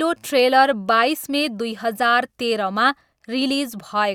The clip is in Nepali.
ट्रेलर बाइस मे दुई हजार तेह्रमा रिलिज भएको